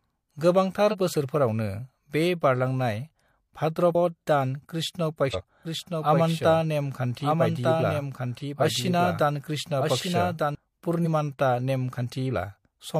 गोबांथार बोसोरफोरावनो, बे बारलांनाया भाद्रपद दान कृष्ण (अमांता नेम खानथि बायदियैब्ला)/अश्वीना दान कृष्ण पक्ष (पूर्णिमानता नेम खानथियैब्ला)